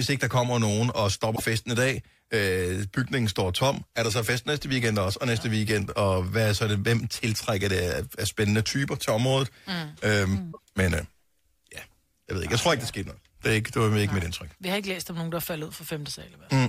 hvis ikke der kommer nogen og stopper festen i dag? Øh, bygningen står tom. Er der så fest næste weekend også, og næste ja. weekend? Og hvad er så det, hvem tiltrækker det af, af spændende typer til området? Mm. Øhm, mm. Men øh, ja, jeg ved ikke. Jeg tror ikke, det skete noget. Det, er ikke, det var ikke Nej. mit indtryk. Vi har ikke læst om nogen, der er faldet ud fra 5. sal. Mm-mm.